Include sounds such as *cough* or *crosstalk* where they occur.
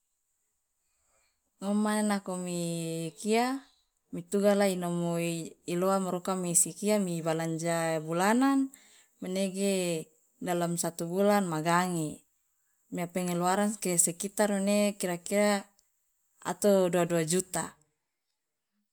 Ngom mane nako mi kia *hesitation* mi tugala inomo iloa moruoka misi kia mi balanja bulanan manege dalam satu bulan magange mia pengeluaran sekitar mane kira kira ato dua- dua juta.